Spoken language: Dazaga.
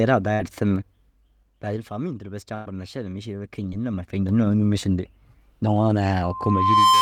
raa daa ertime daa ini faamîi nduruu bes cambur ni šer mîšil unnu kîñil numa kiñil numa unnu mîšil daŋoo na Komoyîrii daŋoo na